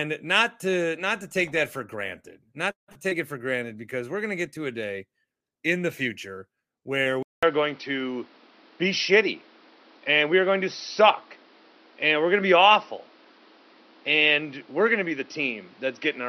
not to not to take that for granted, not to take it for granted, because we're going to get to a day in the future where we are going to be shitty and we are going to suck and we're going to be awful and we're going to be the team that's getting our